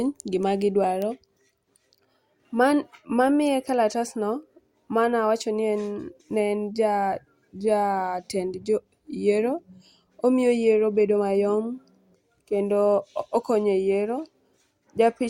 gima gidwaro. Ma mamiye kalatasno mano awacho ni ne en ja ja jatend joyiero. Omiyo yiero bedo mayom kendo okonye yiero. Japicha